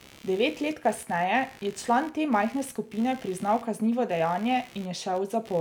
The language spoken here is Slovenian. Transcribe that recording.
Devet let kasneje je član te majhne skupine priznal kaznivo dejanje in je šel v zapor.